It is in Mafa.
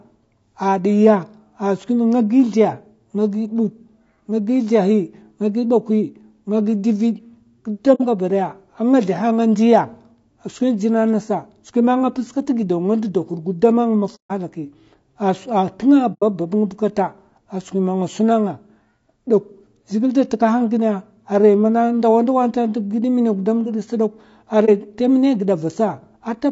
a diya a skwi ma gi slɗ nga gi buk, nga gi slɗhi, nga gi bokwi. nga gi divid, gudam gabadaya a nga zlèhè nga ndiya skwin gina nasa. skwi man nga mpz ka tè gidaw nga ndda hud gudam ang mafa halaki a tnga babb ng ba kata a skwi ma nga suna nga. zhègilè da takahan gina arai ndawa ndawa tant gid nmina gudam sat dok, arai ta mina gida vasa ata